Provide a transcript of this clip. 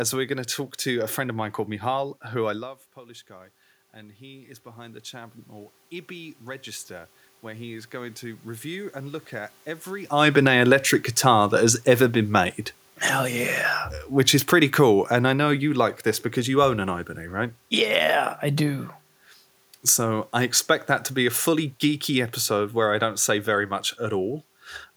as we're going to talk to a friend of mine called Michal, who I love, Polish guy, and he is behind the channel IBI Register, where he is going to review and look at every Ibanez electric guitar that has ever been made. Hell yeah. Uh, which is pretty cool. And I know you like this because you own an Ibanez, right? Yeah, I do. So I expect that to be a fully geeky episode where I don't say very much at all